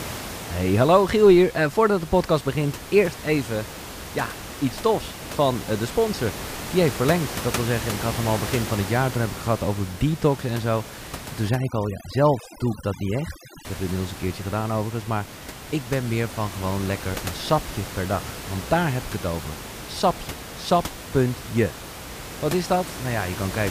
Hey, hallo, Giel hier. Uh, voordat de podcast begint, eerst even ja, iets tofs van eh, de sponsor. Die heeft verlengd. Dat wil zeggen, ik had hem al begin van het jaar. Toen heb ik gehad over detox en zo. En toen zei ik al, ja, zelf doe ik dat niet echt. Ik heb het inmiddels een keertje gedaan overigens. Maar ik ben meer van gewoon lekker een sapje per dag. Want daar heb ik het over. Sapje. Sap.je. Wat is dat? Nou ja, je kan kijken